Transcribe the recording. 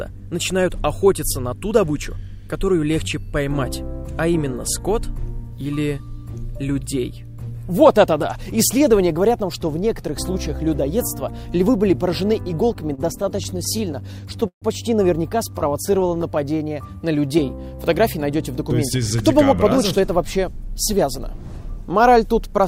начинают охотиться на ту добычу, которую легче поймать, а именно скот или людей. Вот это да! Исследования говорят нам, что в некоторых случаях людоедства львы были поражены иголками достаточно сильно, что почти наверняка спровоцировало нападение на людей. Фотографии найдете в документе. Кто бы мог подумать, что это вообще связано? Мораль тут